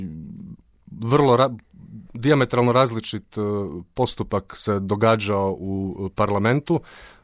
vrlo diametralno različit e, postupak se događao u parlamentu.